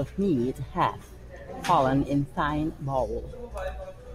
of meat hath fallen in thine bowl!